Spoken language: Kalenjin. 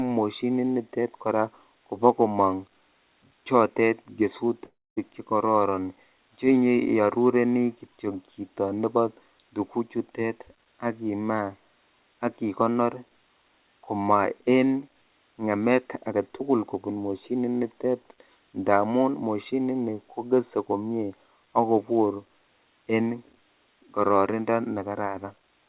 moshinit nitet kora koba komong chotet kesutik chekororon chenyeiorurenii kityo chito nebo tuguk chutet ak imaa ak ikonor komo en ng'emet aketugul kobun moshinit nitet amun moshinit niton kokese komie ak kobur en kororindo nekararan